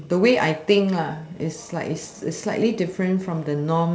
the way I think lah is like is slightly different from the norms